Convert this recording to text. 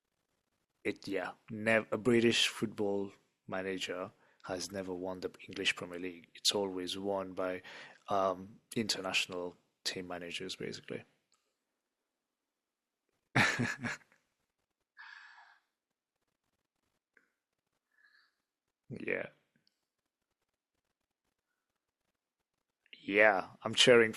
It, yeah, nev- a British football manager has never won the English Premier League. It's always won by um, international team managers, basically. Yeah, yeah, I'm cheering